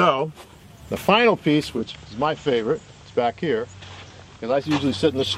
So the final piece, which is my favorite, it's back here, because I usually sit in the